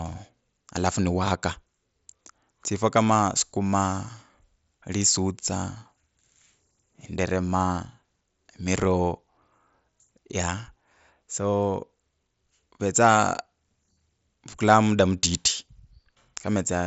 alafu niwaka tsifwa kama sukuma lisutsa. inderema. miroo. yea. So ovetysa ovukulangamu damutiti